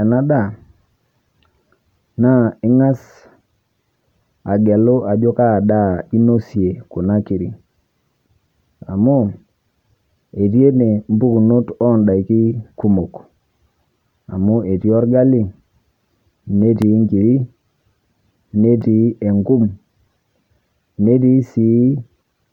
ena daa naa ing'as agelu ajo kaa daa inosie kuna kiri amu etii ene mpukunot o ndaikin kumok, amu etii orgali, netii nkiri, netii enkum, netii sii